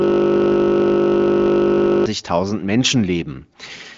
zwischen 20.000 Menschenleben.